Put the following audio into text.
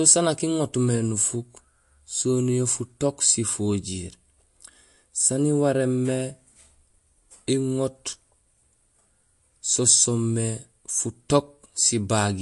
sa nak iŋotmé nufuuk soniyee futook sifojiir. Saan iwarénmé iŋoot so soomé futook sibagiir.